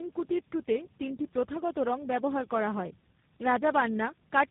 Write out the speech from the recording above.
তেঙ্কুতিট্টুতে, তিনটি প্রথাগত রঙ ব্যবহার করা হয়, রাজাবান্না,